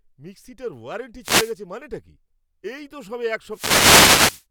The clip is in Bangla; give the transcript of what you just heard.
মিক্সিটার ওয়ারেন্টি চলে গেছে মানেটা কী? এই তো সবে এক সপ্তাহ আগে কিনেছি!